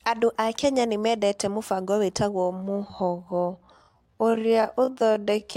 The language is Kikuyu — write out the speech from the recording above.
Andũ a Kenya nĩ mendete mũbango wĩtagwo "muhogo", ũrĩa ũthondeketwo